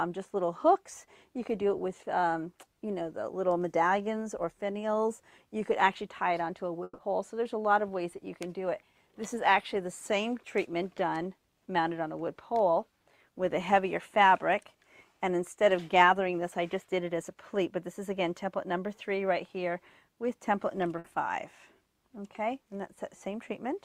um, just little hooks. You could do it with, um, you know, the little medallions or finials. You could actually tie it onto a wood pole. So there's a lot of ways that you can do it. This is actually the same treatment done mounted on a wood pole with a heavier fabric. And instead of gathering this, I just did it as a pleat. But this is again template number three right here with template number five. Okay, and that's that same treatment.